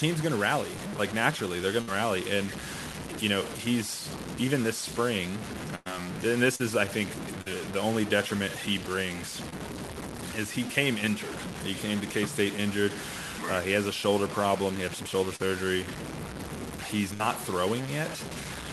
team's going to rally. Like naturally, they're going to rally. And, you know, he's even this spring, um, and this is, I think, the, the only detriment he brings is he came injured. He came to K State injured. Uh, he has a shoulder problem. He had some shoulder surgery. He's not throwing yet.